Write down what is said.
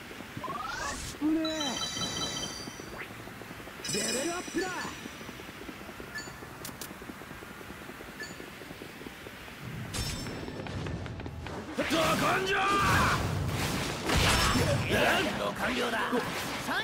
レベルアップだど根完了だ